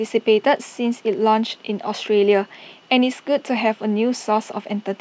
anticipated since IT launched in Australia and it's good to have A new source of